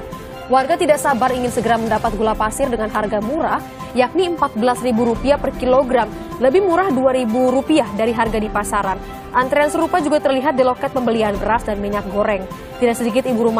Warga tidak sabar ingin segera mendapat gula pasir dengan harga murah, yakni Rp14.000 per kilogram, lebih murah Rp2.000 dari harga di pasaran. Antrean serupa juga terlihat di loket pembelian beras dan minyak goreng. Tidak sedikit ibu rumah